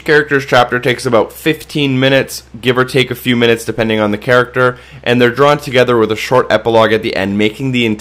character's chapter takes about 15 minutes, give or take a few minutes depending on the character, and they're drawn together with a short epilogue at the end, making the